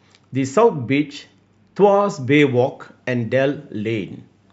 The South Beach Tuas Bay Walk and Dell Lane